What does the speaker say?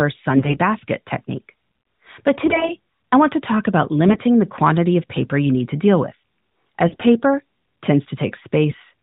her Sunday basket technique. But today, I want to talk about limiting the quantity of paper you need to deal with, as paper tends to take space